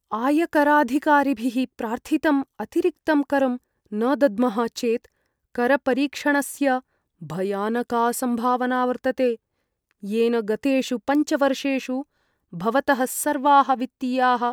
आयकराधिकारिभिः प्रार्थितम् अतिरिक्तं करं न दद्मः चेत् करपरीक्षणस्य भयानका सम्भावना वर्तते, येन गतेषु पञ्च वर्षेषु भवतः सर्वाः वित्तीयाः